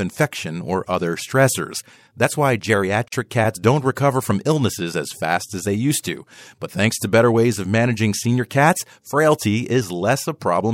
infection or other stressors. That's why geriatric cats don't recover from illnesses as fast as they used to. But thanks to better ways of managing senior cats, frailty is less a problem